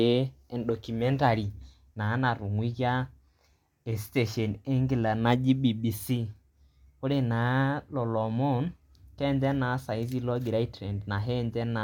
edocumentary naa natung'aikia estation e England naji BBC. Ore naa lelo omon keninche naa saisi ogira aitrend naa ninche